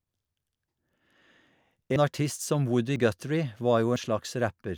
En artist som Woody Guthrie var jo en slags rapper.